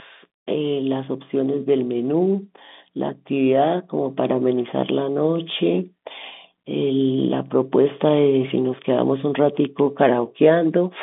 eh, las opciones del menú, la actividad como para amenizar la noche, el- la propuesta de si nos quedamos un ratico karaokeando.